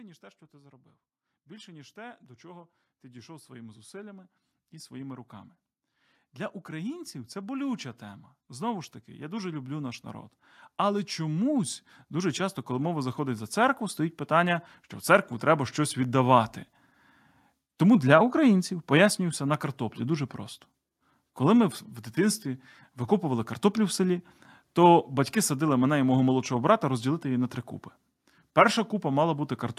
ніж те, що ти заробив, більше, ніж те, до чого ти дійшов своїми зусиллями і своїми руками. Для українців це болюча тема. Знову ж таки, я дуже люблю наш народ. Але чомусь дуже часто, коли мова заходить за церкву, стоїть питання, що в церкву треба щось віддавати. Тому для українців пояснююся на картоплі дуже просто. Коли ми в дитинстві викопували картоплю в селі, то батьки садили мене і мого молодшого брата розділити її на три купи. Перша купа мала бути